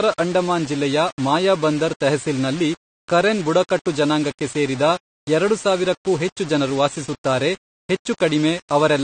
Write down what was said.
ಅಂಡಮಾನ್ ಜಿಲ್ಲೆಯ ಮಾಯಾಬಂದರ್ ತೆಹ್ಸಿಲ್ನಲ್ಲಿ ಕರೆನ್ ಬುಡಕಟ್ಟು ಜನಾಂಗಕ್ಕೆ ಸೇರಿದ ಎರಡು ಸಾವಿರಕ್ಕೂ ಹೆಚ್ಚು ಜನರು ವಾಸಿಸುತ್ತಾರೆ, ಹೆಚ್ಚುಕಡಿಮೆ ಅವರೆಲ್ಲ